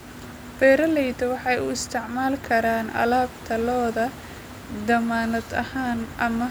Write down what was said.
Beeralayda waxay u isticmaali karaan alaabta lo'da dammaanad ahaan amaah